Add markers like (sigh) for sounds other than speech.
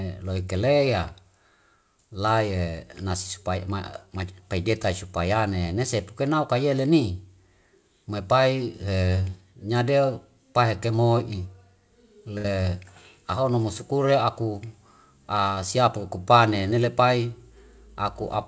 loi ka leya lai (hesitation) nasi supai ma (hesitation) pai detai supayane nese pukenau ka yele ni mapai (hesitation) nya deo pa heke moi'i. Le ahono se mo sukure aku (hesitation) sia pukupane nele pai aku